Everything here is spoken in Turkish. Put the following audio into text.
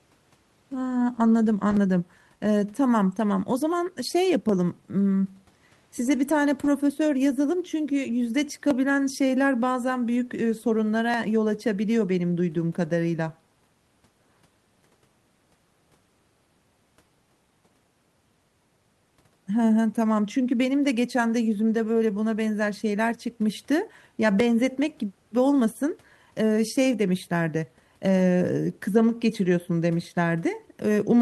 Ha, anladım anladım. Ee, tamam tamam o zaman şey yapalım. Size bir tane profesör yazalım çünkü yüzde çıkabilen şeyler bazen büyük e, sorunlara yol açabiliyor benim duyduğum kadarıyla. Hı hı, Tamam çünkü benim de geçen de yüzümde böyle buna benzer şeyler çıkmıştı. Ya benzetmek gibi olmasın e, şey demişlerdi e, kızamık geçiriyorsun demişlerdi. E,